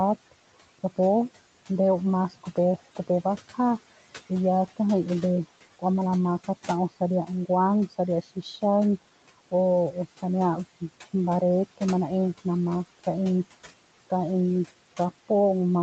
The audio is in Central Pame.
rapu ndeu mas kupu, kupu bakja y ya kiajai de k'ua manama kata'au saria nguang saria xixaiñ o o sania bareik manaei manama kaei kaei kapu'un